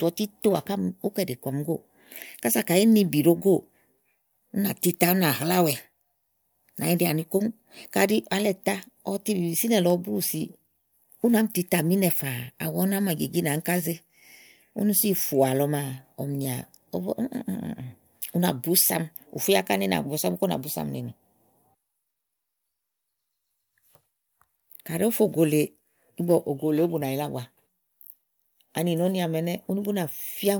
tu ɔtí toà ni ú kɛɖì kɔm góò. Kása kãyi ìí ni ìbì ɖòo góò ú na tita ú nà hláà wɛ̀, nànyiɖe àni koŋ kàɖi alɛ tàa ɔ tu ìbi sí ìnɛ̀ lèe ɔ bu úwù si ú nàá mì tita mì ìnɛ̀ fãã awu ùni ámèjìjí nãá ká ze úni sú ìfù àlɔ maa ɔ̀m nìà u na bù úsam ùfíàa. Kàɖi ówó fe ògo lèe, ĺgbɔ ògo lèe ówó bu ɖãa yila á bua. Ani nɔ̀ɔ́nì àámi ɛnɛ́ ún bú nà fí